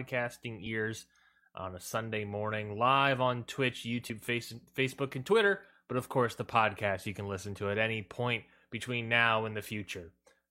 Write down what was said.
podcasting ears on a Sunday morning, live on Twitch, YouTube, face, Facebook, and Twitter. But of course, the podcast you can listen to at any point between now and the future.